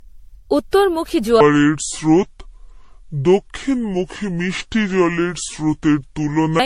উত্তরমুখী জোয়ারের স্রোত দক্ষিণমুখী মিষ্টি জলের স্রোতের তুলনায়